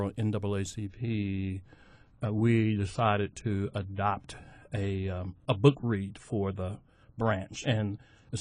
NAACP, uh, we decided to adopt a um, a book read for the branch and. It's